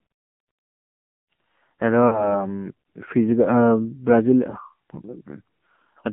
ब्रजिल्